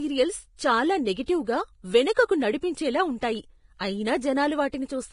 serials చాలా నెగటివ్గా, వెనుకకు నడిపించేలా ఉంటాయి, అయినా జనాలు వాటిని